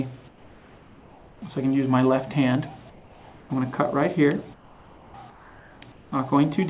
so I can use my left hand. I'm going to cut right here, not going too